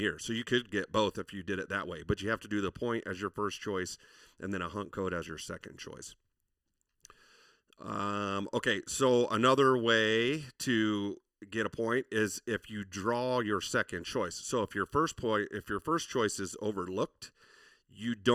year. So you could get both if you did it that way. But you have to do the point as your first choice, and then a hunt code as your second choice. Um, okay, so another way to get a point is if you draw your second choice. So if your first point, if your first choice is overlooked, you don't